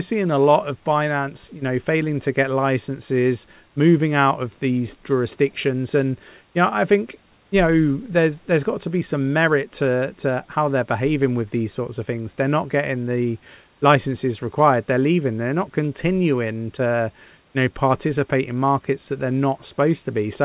seeing a lot of Binance, you know, failing to get licenses, moving out of these jurisdictions. And, you know, I think, you know, there's there's got to be some merit to to how they're behaving with these sorts of things. They're not getting the licenses required. They're leaving. They're not continuing to, you know, participate in markets that they're not supposed to be.